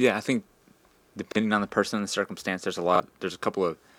yeah, I think depending on the person and the circumstance, there's a lot, there's a couple of